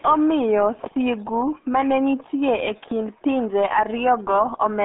omiyo sigu ma ne nitie e kind pinje ariyogo